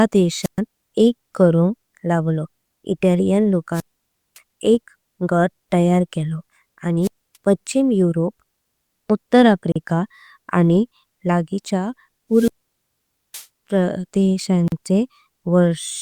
देशान एक करूनक। लागलो इटलीयन लोकांचो एक गट तयार केलो आणि। पश्चिम यूरोप उत्तर आफ्रिका आणि लागिच्य प्रदेशांचे वर्चस्व